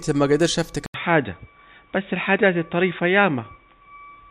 مجدرش افتكر حاجة، بس الحاجات الطريفة ياما